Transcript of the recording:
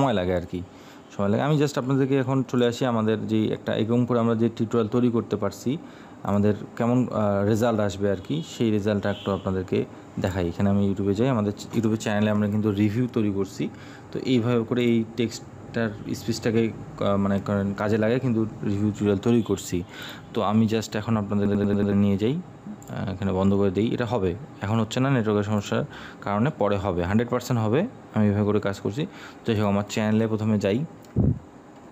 সময় লাগে আর কি সময় লাগে আমি জাস্ট আপনাদেরকে এখন চলে আসি আমাদের যে একটা একদম করে আমরা যে টিউটোরিয়াল তৈরি করতে পারছি আমাদের কেমন রেজাল্ট আসবে আর কি সেই রেজাল্টটা একটু আপনাদেরকে দেখাই এখানে আমি ইউটিউবে যাই আমাদের ইউটিউবের চ্যানেলে আমরা কিন্তু রিভিউ তৈরি করছি তো এইভাবে করে এই টেক্সট একটার স্পিচটাকে মানে কাজে লাগে কিন্তু রিভিউ টিউটোরিয়াল তৈরি করছি তো আমি জাস্ট এখন আপনাদেরকে নিয়ে যাই এখানে বন্ধ করে দিই এটা হবে এখন হচ্ছে না নেটওয়ার্কের সমস্যার কারণে পরে হবে হান্ড্রেড পার্সেন্ট হবে আমি এভাবে করে কাজ করছি তো সে আমার চ্যানেলে প্রথমে যাই